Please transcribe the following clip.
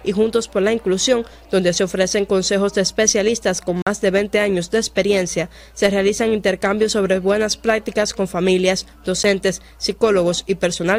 y Juntos por la Inclusión, donde se ofrecen consejos de especialistas con más de 20 años de experiencia, se realizan intercambios sobre buenas prácticas con familias, docentes, psicólogos y personal